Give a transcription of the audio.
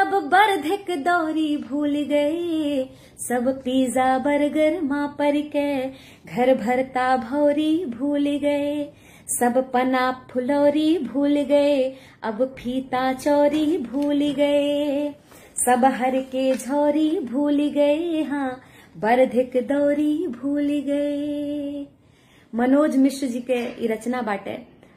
बर्धक दौरी भूल गए सब पिज्जा बर्गर माँ पर के घर भरता भौरी भूल गए सब पना फुलौरी भूल गए अब फीता चौरी भूल गए सब हर के झौरी भूल गए हाँ बर्धिक दौरी भूल गए मनोज मिश्र जी के रचना बाटे